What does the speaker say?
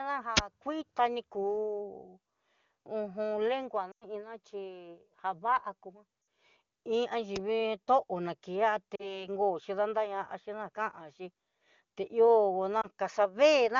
jan kuii, tani kú hojon lenguan kina ina chí, java kúan iin ayivee tó'o ná kii ngo xhidanrá ñaxhi nakanxi te ihó nakaxa vee